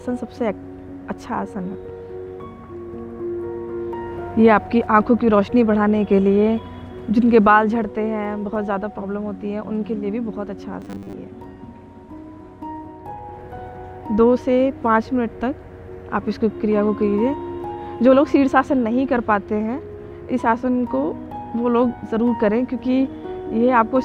आसन सबसे अच्छा आसन है ये आपकी आंखों की रोशनी बढ़ाने के लिए जिनके बाल झड़ते हैं बहुत ज़्यादा प्रॉब्लम होती है उनके लिए भी बहुत अच्छा आसन है ये दो से पाँच मिनट तक आप इसको क्रिया को कीजिए जो लोग शीर्षासन नहीं कर पाते हैं इस आसन को वो लोग ज़रूर करें क्योंकि ये आपको